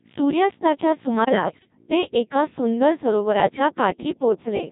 सूर्यास्ताच्या सुमारास ते एका सुंदर सरोवराच्या काठी पोचले.